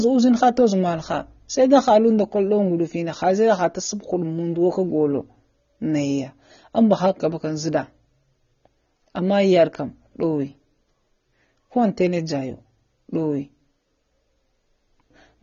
uzinha tozu malha, saida ha ondaida kol ɗowo ghudafini ŋba haba bakam zuɗa ŋ ma yaɗa kham ɗow yo ko əntanə jayio ɗuwe